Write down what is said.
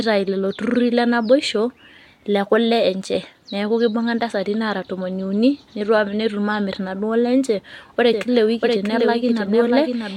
neitayu lelo turiri lenaboisho lekule enche neeku keibung'a intasai naara tomon uni netu amir inaduo lele inche ore kila eeeiki tenelaki inaduo le